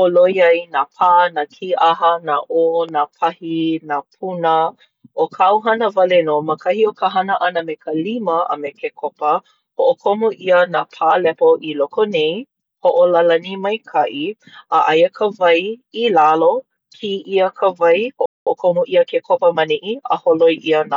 holoi ai nā pā, nā kīʻaha, nā ʻō, nā pahi, nā puna. ʻO kāu hana wale nō, ma kahi o ka hana ʻana me ka lima a me ke kopa, hoʻokomo ʻia nā pā lepo i loko nei. Hoʻolālani maikaʻi. A aia ka wai i lalo, kī ʻia ka wai. Hoʻokomo ʻia ke kopa ma neʻi. A holoi ʻia nā